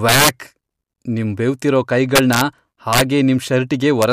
ವ್ಯಾಕ್. ನಿಮ್ ಬೆವ್ತಿರೋ ಕೈಗಳ್ನ ಹಾಗೆ ನಿಮ್ ಷರ್ಟಿಗೆ